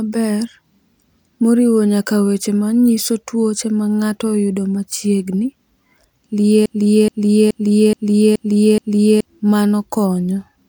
maber, moriwo nyaka weche ma nyiso tuoche ma ng’ato oyudo machiegni, liet, mano konyo."